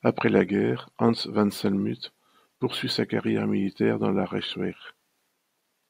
Après la guerre, Hans von Salmuth poursuit sa carrière militaire dans la Reichswehr.